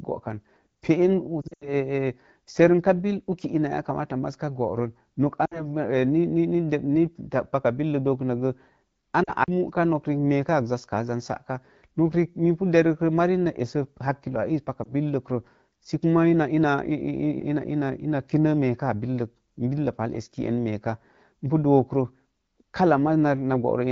goo kan, peen a̱a̱a̱ seremba bill uni ina yakamata mari ka goron, nok anyani ni ni doo kun nak go ana as mu ka nok riik me̱ekaa jaskaa jan saaka. Nok riik, mii pu derke mari na essə hakilo ae̱es paka billok ree, ina ina ina ina kinə me̱e kaa billək. Billa pal eski en me̱eka, n pu doo ko roo, kalla maz na gooroo